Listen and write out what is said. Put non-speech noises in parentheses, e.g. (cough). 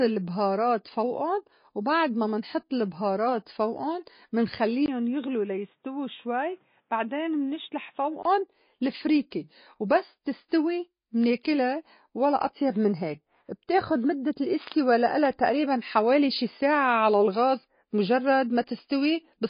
البهارات فوئُن وبعد ما منحط البهارات فوئُن منخلّيُن يغلو ليستو شوي بعدين منشلح فوئن الفريكة وبس تستوي منِاكلا ولا أطيب من هيك. بتاخد مدّة الإستوا (noise) لإلا تأريباً حوالي شي ساعة على الغاز مُجرّد ما تستوي